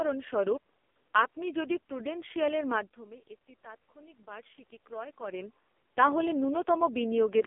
উদাহরণস্বরূপ, আপনি যদি প্রুডেনশিয়ালের মাধ্যমে একটি তাৎক্ষণিক বার্ষিকী ক্রয় করেন, তাহলে ন্যূনতম বিনিয়োগের